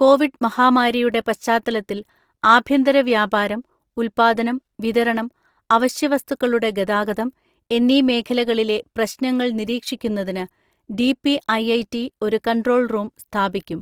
Covid മഹാമാരിയുടെ പശ്ചാത്തലത്തിൽ ആഭ്യന്തര വ്യാപാരം, ഉത്പാദനം, വിതരണം, അവശ്യവസ്തുക്കളുടെ ഗതാഗതം എന്നീ മേഖലകളിലെ പ്രശ്നങ്ങൾ നിരീക്ഷിക്കുന്നതിന് ഡിപിഐഐടി ഒരു കൺട്രോൾ റൂം സ്ഥാപിക്കും.